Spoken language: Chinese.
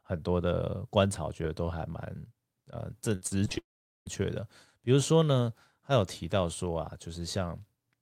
很多的观察，我觉得都还蛮呃正直觉确的。比如说呢，他有提到说啊，就是像，